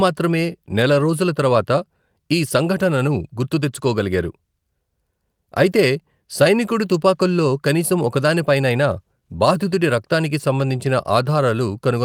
మాత్రమే నెల రోజుల తర్వాత ఈ సంఘటనను గుర్తు తెచుకోగలిసారు, అయితే సైనికుడి తుపాకుల్లో కనీసం ఒకదానిపైనైనా బాధితుడి రక్తానికి సంబంధించిన ఆధారాలు